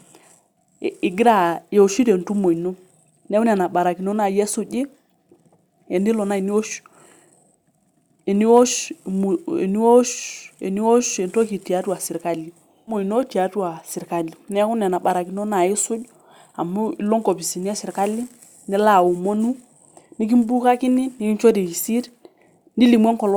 igira ioshito entumo ino, neaku nonabarikinot nai esuji enilonai niwosh eniwosh entoki tiatua serkali ino tiatua serkali neaku nena barikinot nai isuj amu ilo nkopisini eserkali nilo aomonu nikimbukakini nikichori risit nilimu enkolong'